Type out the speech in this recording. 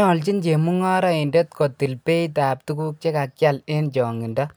Nyoljin chemungaraindet kotil beitab tuguk che kakial eng changinda